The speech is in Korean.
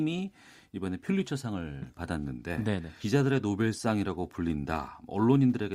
팀이 이번에 퓰리처상을 받았는데. 네네. 기자들의 노벨상이라고 불린다. 뭐 언론인들에게는